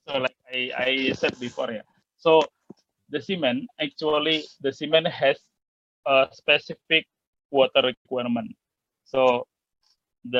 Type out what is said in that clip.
So like I, I said before. Yeah. So the cement actually the cement has a specific water requirement. So